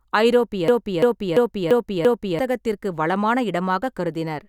ஐரோப்பியர்கள் வர்த்தகத்திற்கு வளமான இடமாகக் கருதினர்.